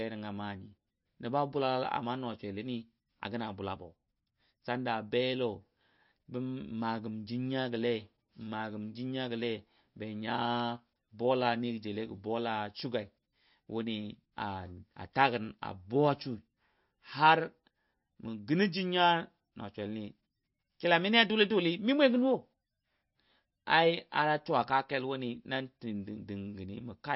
nənga maa nyi. nəba bulala amma nɔ swellinyi a bula bo sanda be lɔ mə magəm jinya gəle mə magəm jinya gəle be nya bola ni ja jele gɔ bola sugai a tagən abuwa shui mə gə nə jinya nɔsweli ni kila mi a dʊli dʊli mi mwega̱n wo ai har shuwa ka kel wuni an ti dingaəni mə kai